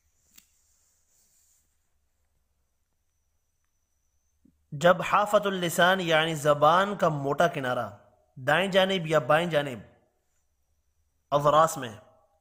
جب حافت اللسان یعنی زبان کا موٹا کنارہ دائیں جانب یا بائیں جانب اضراس میں